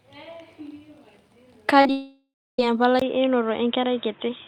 kaji empalai einoto enkerai kiti